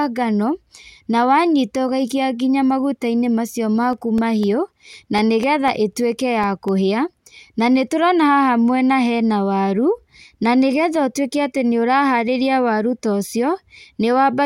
ngano, na wanyita ũgaika nginya magutainĩ macio maku mahiũ, na nĩgetha ĩtuĩke yakũhĩa, na nĩtũrona haha mwena hena waru, na nĩgetha ũtuĩke atĩ nĩũraharĩria waru ta ũcio, nĩwambagia